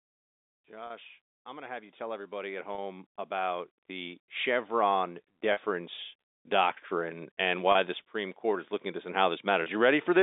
Josh, I'm going to have you tell everybody at home about the Chevron deference doctrine and why the Supreme Court is looking at this and how this matters. You ready for